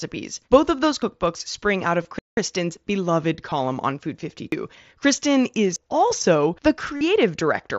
Recipes. Both of those cookbooks spring out of Kristen's beloved column on Food 52. Kristen is also the creative director